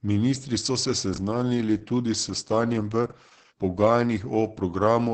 Ministri so se seznanili tudi s stanjem v pogajanjih o programu